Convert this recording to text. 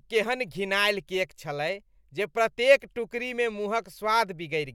केहन घिनायल केक छलै जे प्रत्येक टुकड़ीमे मुँहक स्वाद बिगड़ि